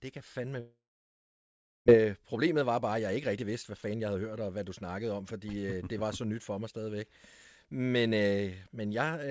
det kan fandme Øh, problemet var bare, at jeg ikke rigtig vidste, hvad fanden jeg havde hørt og hvad du snakkede om, fordi øh, det var så nyt for mig stadigvæk. Men, øh, men jeg